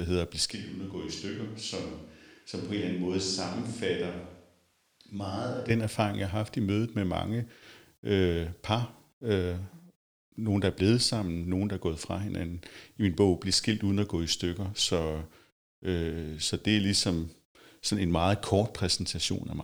hedder Bliv skilt uden at gå i stykker, som, som på en eller anden måde sammenfatter meget af den erfaring, jeg har haft i mødet med mange øh, par. Øh, nogen, der er blevet sammen, nogen, der er gået fra hinanden. I min bog Bliv skilt uden at gå i stykker. Så, øh, så det er ligesom sådan en meget kort præsentation af